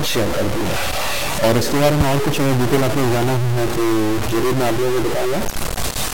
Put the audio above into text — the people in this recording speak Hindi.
शेयर कर दी है और इसके बारे में और कुछ अगर डिटेल आप लोग जानना चाहें तो ज़रूर मैं आप लोगों को बताऊँगा